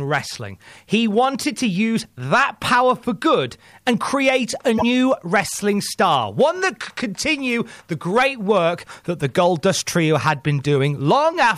wrestling. He wanted to use that power for good and create a new wrestling star, one that could continue the great work that the Gold Dust Trio had been doing long after